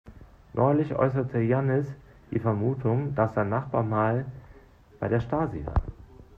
Neulich äußerte Jannis die Vermutung, dass sein Nachbar mal bei der Stasi war.